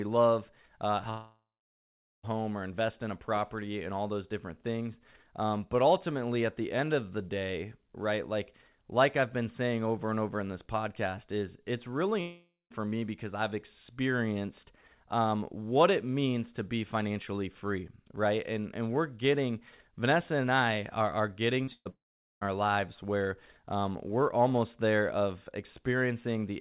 love uh, helping home or invest in a property and all those different things. Um, but ultimately, at the end of the day, right, like, like I've been saying over and over in this podcast, is it's really for me because I've experienced um, what it means to be financially free, right? And and we're getting Vanessa and I are, are getting to the our lives where um, we're almost there of experiencing the